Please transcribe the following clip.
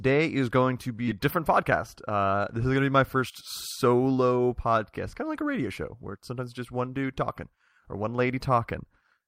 today is going to be different podcast. Uh, this is going to be my first solo podcast, kind of like a radio show, where it's sometimes just one dude talking or one lady talking.